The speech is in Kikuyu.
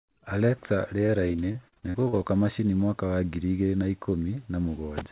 Alexa rĩera-inĩ nĩ gũgoka Machi mwaka wa ngiri igĩrĩ na ikũmi na mũgwanja